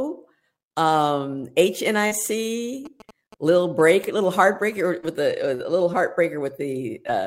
um, HNIC, little break, little heartbreaker with the uh, little heartbreaker with the uh,